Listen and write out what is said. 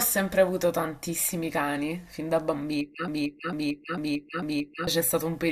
sempre avuto tantissimi cani, fin da bambina, a c'è stato un